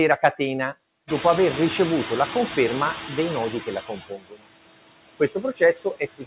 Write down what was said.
catena dopo aver ricevuto la conferma dei nodi che la compongono. Questo processo è sicuro,